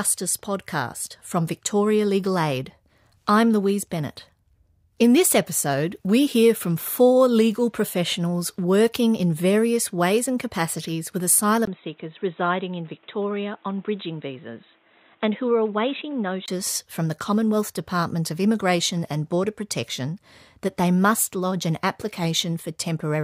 Justice podcast from Victoria Legal Aid. I'm Louise Bennett. In this episode, we hear from four legal professionals working in various ways and capacities with asylum seekers residing in Victoria on bridging visas and who are awaiting notice from the Commonwealth Department of Immigration and Border Protection that they must lodge an application for temporary